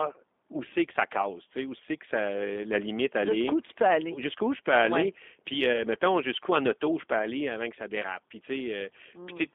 où c'est que ça casse, tu où c'est que ça, la limite aller. Jusqu'où tu peux aller. Jusqu'où je peux aller. Puis, euh, mettons, jusqu'où en auto je peux aller avant que ça dérape. Puis, tu sais, euh,